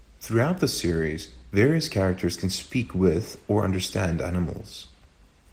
Throughout the series, various characters can speak with or understand animals.